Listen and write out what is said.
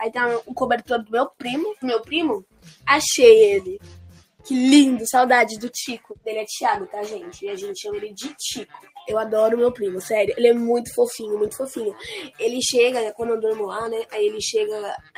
Aí tem tá o cobertor do meu primo. Meu primo, achei ele. Que lindo, saudade do Tico. Ele é Thiago, tá, gente? E a gente chama ele de Tico. Eu adoro meu primo, sério. Ele é muito fofinho, muito fofinho. Ele chega, né, quando eu durmo lá, né? Aí ele chega, a